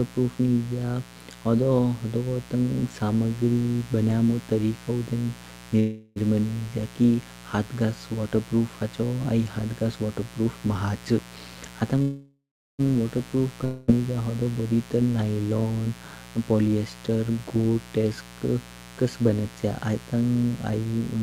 वाटरप्रूफ निज्या होदो होदोगो तंग सामग्री, बण्यामो तारेका ऊ देन निर्भर निज्या की हाट गस्स वाटरप्रूफ हाचो आई हाट गस्स वाटरप्रूफ मा हाच। हाटांग वाटरप्रूफ निज्या होदो बोदि तर नायलोन, पोलियेस्तर, गोरटेक्स बनेच्य। हाटांग आई